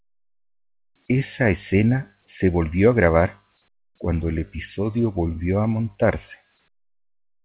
Esa escena se volvió a grabar cuando el episodio volvió a montarse.